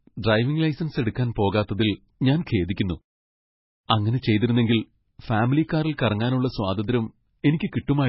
Driving licence എടുക്കാൻ പോകാത്തതിൽ ഞാൻ ഖേദിക്കുന്നു. അങ്ങനെ ചെയ്തിരുന്നെങ്കിൽ ഫാമിലി കാറിൽ കറങ്ങാനുള്ള സ്വാതന്ത്ര്യം എനിക്ക് കിട്ടുമായിരുന്നു.